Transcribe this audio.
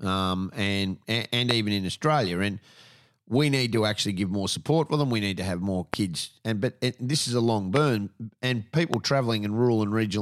um, and and even in Australia. And we need to actually give more support for them. We need to have more kids, and but this is a long burn. And people travelling in rural and regional